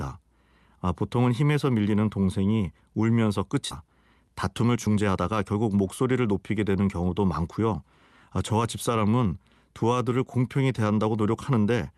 아, 보통은 힘에서 밀리는 동생이 울면서 끝이 다툼을 중재하다가 결국 목소리를 높이게 되는 경우도 많고요. 아, 저와 집사람은 두 아들을 공평히 대한다고 노력하는데